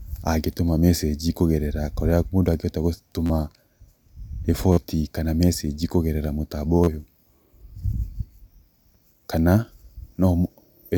angĩtũma mecĩnji kũgerera kũrĩa mũndũ angĩhota gũtũma riboti kana mecĩnji kũgerera mũtambo ũyũ, kana